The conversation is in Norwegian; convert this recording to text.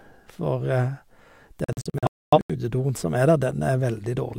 For den som vi har, den utedoen som er der, den er veldig dårlig.